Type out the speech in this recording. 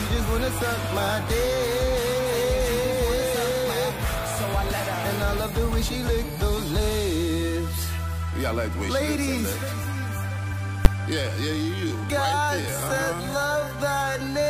just wanna suck my dick. So I let her. And I love the way she licked the yeah, I like the way Ladies. she that. Yeah, yeah, you. God right there, said, huh? love thy